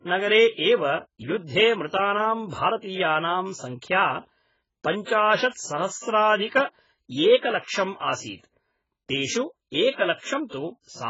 नगरे एव युद्धे मृतानां भारतीयानां सङ्ख्या पञ्चाशत्सहस्राधिकएकलक्षम् आसीत्, तेषु एकलक्षं तु